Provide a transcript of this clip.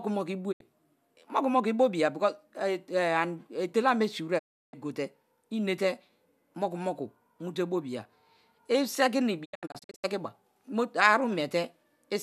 moku-moku ibobiya because etela me̱ siwe̱re̱ gote̱ i̱ inete moku-moku mute bobia, isekina ibiya anga so̱ i̱se̱ki̱ba aru̱ mi̱e̱te̱